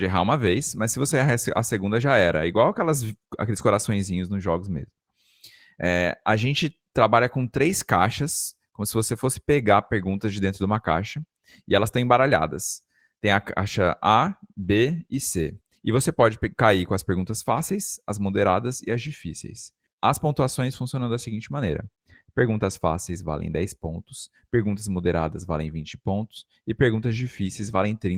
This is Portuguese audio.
errar uma vez, mas se você errar a segunda já era. É igual aquelas, aqueles coraçõezinhos nos jogos mesmo. É, a gente trabalha com três caixas, como se você fosse pegar perguntas de dentro de uma caixa, e elas estão embaralhadas. Tem a caixa A, B e C. E você pode cair com as perguntas fáceis, as moderadas e as difíceis. As pontuações funcionam da seguinte maneira: Perguntas fáceis valem 10 pontos, perguntas moderadas valem 20 pontos e perguntas difíceis valem 30